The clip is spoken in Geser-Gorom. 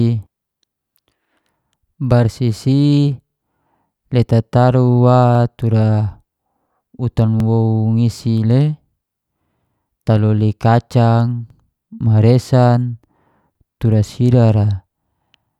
i barsisi le tataru wa tura utan woun isi le taloli kacang, maresan tura sira ra,